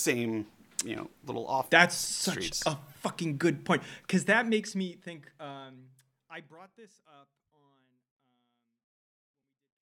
same you know little off. That's such a fucking good point because that makes me think. Um, I brought this up on um, when we did